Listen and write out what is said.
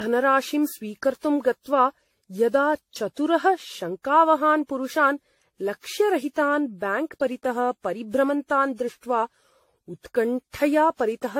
धनराशिं स्वीकर्तुं गत्वा यदा चतुरः शङ्कावहान् पुरुषान् लक्ष्यरहितान् ब्याङ्क् परितः परिभ्रमन्तान् दृष्ट्वा उत्कण्ठया परितः